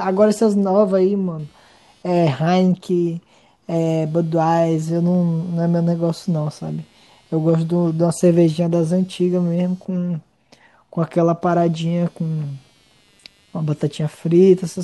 Agora essas novas aí, mano. É Heineken, é Budweiser, eu não, não é meu negócio não, sabe? Eu gosto do, de uma cervejinha das antigas mesmo, com, com aquela paradinha, com uma batatinha frita, essas,